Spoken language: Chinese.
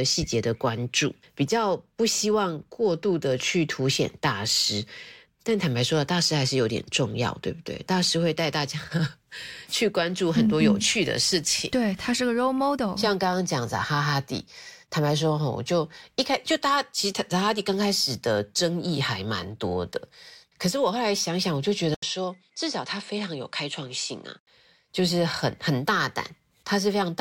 细节的关注，比较不希望过度的去凸显大师。但坦白说，大师还是有点重要，对不对？大师会带大家。去关注很多有趣的事情，对他是个 role model。像刚刚讲的，哈哈迪，坦白说哈，我就一开就大家其实他哈哈迪刚开始的争议还蛮多的，可是我后来想想，我就觉得说，至少他非常有开创性啊，就是很很大胆，他是非常